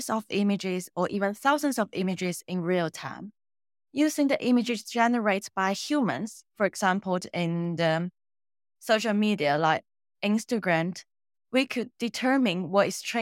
of images or even thousands of images in real time. Using the images generated by humans, for example, in the social media like Instagram, we could determine what is